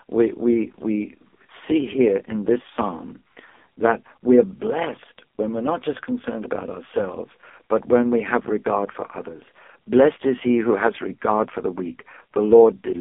we, we, we see here in this psalm that we're blessed when we're not just concerned about ourselves, but when we have regard for others. Blessed is he who has regard for the weak. The Lord